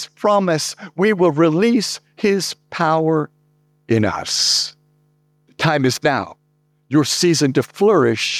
promise, we will release his power in us. The time is now. Your season to flourish